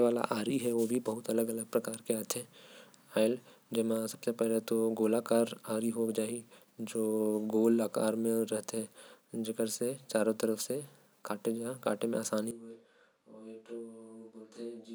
के अगर बात करब तो एक गोलाकार आरी होथे। जेकर काम चारो तरफ से लकड़ी काटे बर होथे। एक